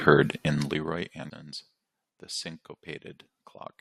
heard in Leroy Anderson's "The Syncopated Clock".